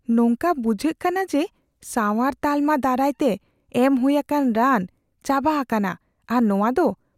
ᱱᱚᱝᱠᱟ ᱵᱩᱡᱷᱟᱹᱜ ᱠᱟᱱᱟ ᱡᱮ ᱥᱟᱶᱟᱨ ᱛᱟᱞᱢᱟ ᱫᱟᱨᱟᱭ ᱛᱮ ᱮᱢ ᱦᱩᱭ ᱟᱠᱟᱱ ᱨᱟᱱ ᱪᱟᱵᱟ ᱟᱠᱟᱱᱟ ᱟᱨ ᱱᱚᱣᱟᱫᱚ